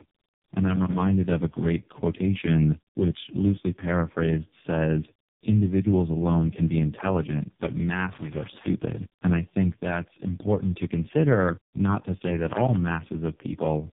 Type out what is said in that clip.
And I'm reminded of a great quotation, which loosely paraphrased says, Individuals alone can be intelligent, but masses are stupid. And I think that's important to consider, not to say that all masses of people